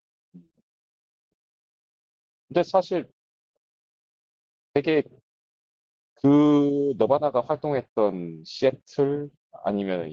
근데 사실 되게 그 너바나가 활동했던 시애틀 아니면